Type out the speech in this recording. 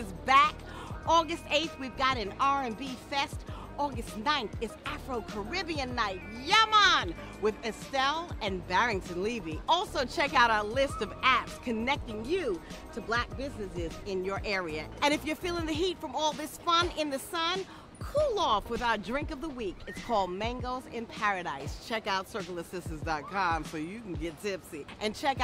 back. August 8th, we've got an R&B fest. August 9th is Afro-Caribbean Night, Yaman, with Estelle and Barrington Levy. Also check out our list of apps connecting you to black businesses in your area. And if you're feeling the heat from all this fun in the sun, cool off with our drink of the week. It's called Mangoes in Paradise. Check out CircleOfSisters.com so you can get tipsy. And check